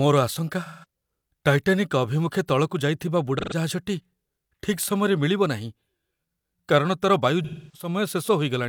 ମୋର ଆଶଙ୍କା, ଟାଇଟାନିକ୍ ଅଭିମୁଖେ ତଳକୁ ଯାଇଥିବା ବୁଡ଼ାଜାହାଜଟି ଠିକ୍ ସମୟରେ ମିଳିବ ନାହିଁ, କାରଣ ତା'ର ବାୟୁ ସମୟ ଶେଷ ହୋଇଗଲାଣି।